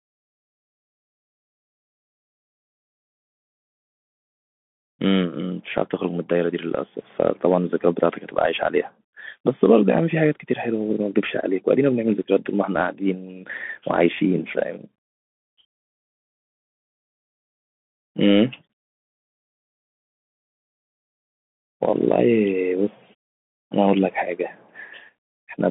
امم امم مش عارف تخرج من الدايرة دي للأسف فطبعا الذكريات بتاعتك هتبقى عايش عليها بس برضه يعني في حاجات كتير حلوة برضه ما اكدبش عليك وادينا بنعمل ذكريات طول ما احنا قاعدين وعايشين فاهم امم والله بص انا اقول لك حاجة احنا